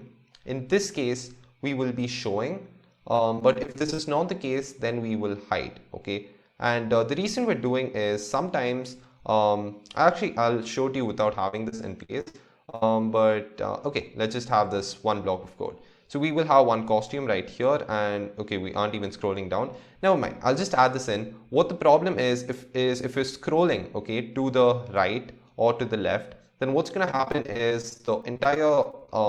in this case we will be showing um, but if this is not the case then we will hide okay and uh, the reason we're doing is sometimes um, actually I'll show it to you without having this in place um, but uh, okay let's just have this one block of code so we will have one costume right here and okay, we aren't even scrolling down. Never mind, I'll just add this in. What the problem is, if is if you're scrolling, okay, to the right or to the left, then what's going to happen is the entire um,